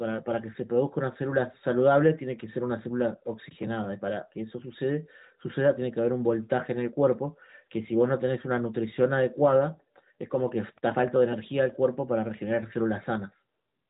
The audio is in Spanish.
para, para que se produzca una célula saludable, tiene que ser una célula oxigenada. Y para que eso sucede, suceda, tiene que haber un voltaje en el cuerpo, que si vos no tenés una nutrición adecuada, es como que está falta de energía al cuerpo para regenerar células sanas.